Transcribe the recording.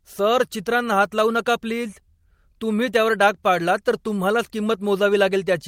Sir, चित्रांना हात लावू नका प्लीज! तुम्ही त्यावर डाग पाडलात तर तुम्हालाच किंमत मोजावी लागेल त्याची.